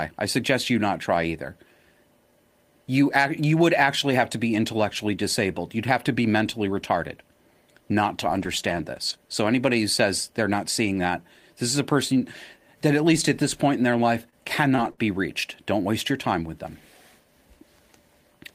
I suggest you not try either. You, ac- you would actually have to be intellectually disabled. You'd have to be mentally retarded not to understand this. So, anybody who says they're not seeing that, this is a person that, at least at this point in their life, cannot be reached. Don't waste your time with them.